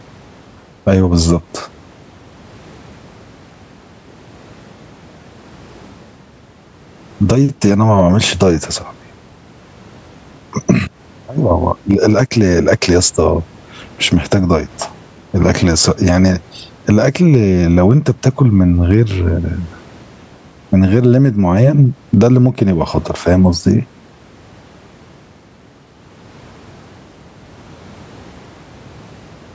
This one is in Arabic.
ايوه بالظبط دايت انا ما بعملش دايت يا صاحبي ايوه هو ال- الاكل الاكل يا اسطى مش محتاج دايت الاكل س- يعني الاكل لو انت بتاكل من غير من غير ليميت معين ده اللي ممكن يبقى خطر فاهم قصدي ايه